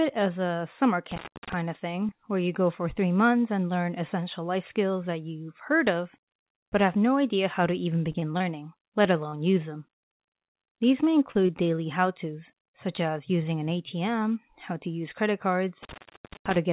it as a summer camp kind of thing, where you go for three months and learn essential life skills that you've heard of, but have no idea how to even begin learning, let alone use them. These may include daily how to's, such as using an ATM, how to use credit cards, to get